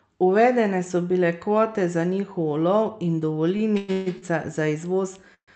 Uvedene so bile kvote za njihov ulov in dovolilnice za izvoz